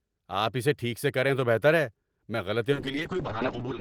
آپ اسے ٹھیک سے کریں تو بہتر ہے۔ میں غلطیوں کے لیے کوئی بہانہ قبول